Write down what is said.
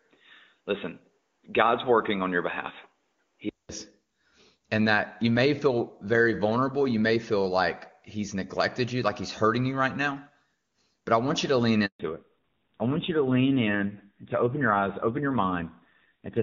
Listen, God's working on your behalf. He is. And that you may feel very vulnerable. You may feel like he's neglected you, like he's hurting you right now. But I want you to lean into it. I want you to lean in and to open your eyes, open your mind, and to